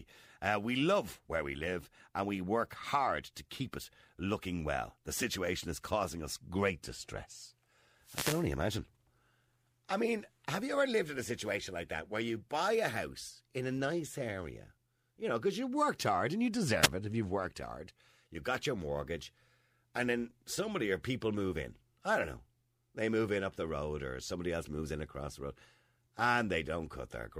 Uh, we love where we live and we work hard to keep it looking well. The situation is causing us great distress. I can only imagine. I mean, have you ever lived in a situation like that where you buy a house in a nice area you know, because you worked hard and you deserve it if you've worked hard. You've got your mortgage. And then somebody or people move in. I don't know. They move in up the road or somebody else moves in across the road. And they don't cut their